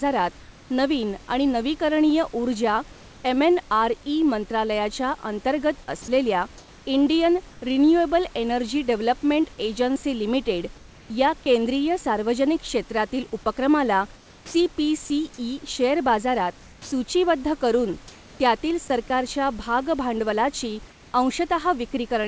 बाजारात नवीन आणि नवीकरणीय ऊर्जा एम एन आर इ मंत्रालयाच्या अंतर्गत असलेल्या Indian renewable energy development agency limited या केंद्रीय सार्वजनिक क्षेत्रातील उपक्रमाला C P C E share बाजारात सूचीबद्ध करून त्यातील सरकारच्या भागभांडवलाची अंशतः विक्री